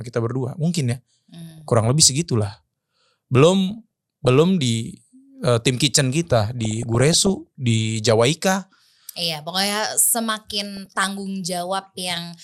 kita berdua mungkin ya hmm. kurang lebih segitulah belum belum di uh, tim kitchen kita di Guresu di Jawaika iya pokoknya semakin tanggung jawab yang